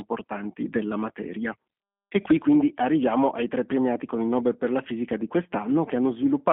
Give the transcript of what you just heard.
importanti della materia. E qui quindi arriviamo ai tre premiati con il Nobel per la fisica di quest'anno che hanno sviluppato